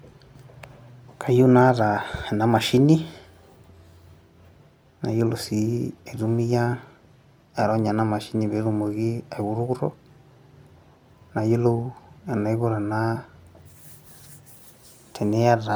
[pausee]kayieu naata ena mashini, nayiolo sii aitumia aironya ena mashini ee etumoki aikururukoro, nayiolou enaiko tena teniata